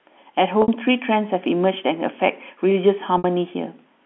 at home three trends have emerged that can affect religious harmony here